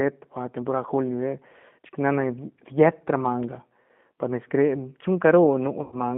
sheta pa temporad julio she chic nac ne ried ra manga par ne si cre chu caro nu manga